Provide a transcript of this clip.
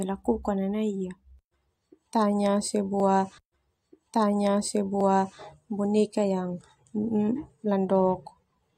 lakukan ah nai ia, tanya sebuah boneka yang landok